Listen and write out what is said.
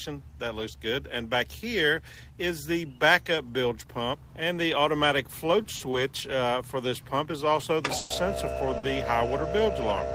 That looks good. And back here is the backup bilge pump. And the automatic float switch uh, for this pump is also the sensor for the high water bilge